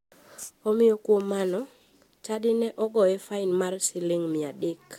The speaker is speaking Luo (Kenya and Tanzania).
Omiyo kuom mano, chadi ne ogoye fain mar siling mia adek.